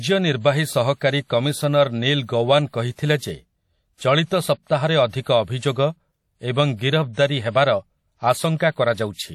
କାର୍ଯ୍ୟନିର୍ବାହୀ ସହକାରୀ commissioner Neil Gowan କହିଥିଲେ ଯେ ଚଳିତ ସପ୍ତାହରେ ଅଧିକ ଅଭିଯୋଗ ଏବଂ ଗିରଫଦାରୀ ହେବାର ଆଶଙ୍କା କରାଯାଉଛି ।